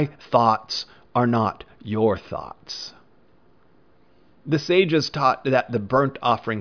thoughts are not your thoughts. The sages taught that the burnt offering